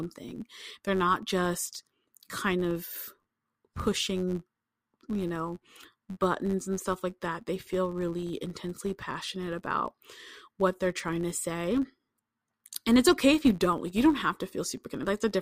something. They're not just kind of pushing, you know, buttons and stuff like that. They feel really intensely passionate about what they're trying to say. And it's okay if you don't. Like, you don't have to feel super connected. That's a